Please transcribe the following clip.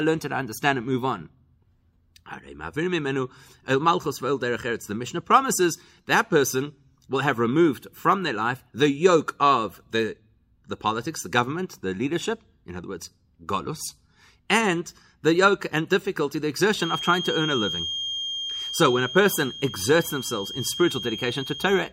learned it, I understand it, move on. The Mishnah promises that person will have removed from their life the yoke of the, the politics, the government, the leadership, in other words, golus, and the yoke and difficulty, the exertion of trying to earn a living. So when a person exerts themselves in spiritual dedication to Torah,